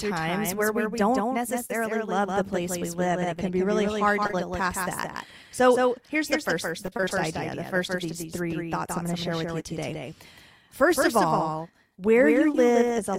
through times where we don't necessarily love the place we live and it can be really hard to look past that. So, here's the first the first idea, the first of these 3 thoughts I'm going to share with you today. First of all, where you live is a